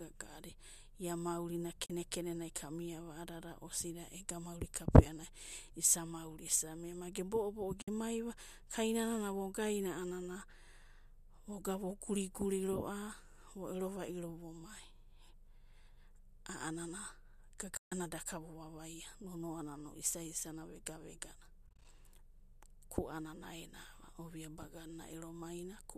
gaga'adia, ia maurina rene rerenai kamiava a'adada osida ega mauri kapeanai, isa mauri, isa mia ema ge bo'o bo'o gemaiva, kainana ogainava, a'anana voga vo guriguri, roa vo'ero vairo vo mai, a'anana gaga'ana daka vovavaia, nonoanano isa'isana vega vega kuanana aenava ovia bagara ena erovairo